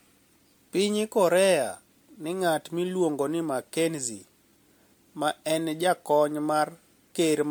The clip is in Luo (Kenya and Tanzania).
piniy korea nigat miluonigo nii Makenizi, ma eni jakoniy mar ker